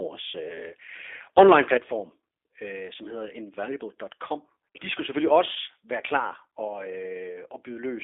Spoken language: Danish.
vores øh, online-platform, øh, som hedder invaluable.com. De skulle selvfølgelig også være klar og, øh, og byde løs.